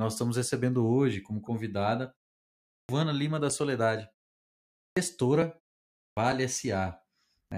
Nós estamos recebendo hoje como convidada Gilvana Lima da Soledade, gestora Vale SA.